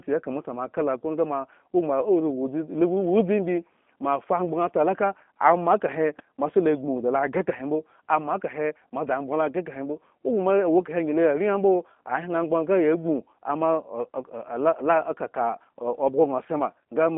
ya kamata moaka lo akpo ga moa o moa owo lo dzudz lo lo wodzi imbi moafa amgbaŋ ta la ka ama kahe. mbo oma lowo kahe angyile areyan mbo ahyen amgbaŋ nga tsema nga moala-la-kaka obhgo gna tsema nga